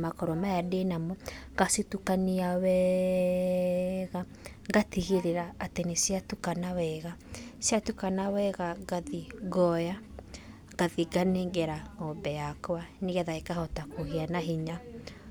makoro maya ndĩna mo. Ngacitukania wega ngatigĩrĩra atĩ nĩ ciatukana wega. Ciatukana wega, ngathi ngoya ngathi nganengera ng'ombe yakwa nĩgetha ĩkahota kũgĩa na hinya.